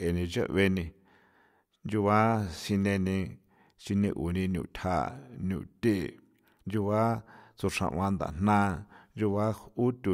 cha'be ni nchuba sineni sine uni nuthja' nuthe' yugua xruxra'uan ndajna yugua uthu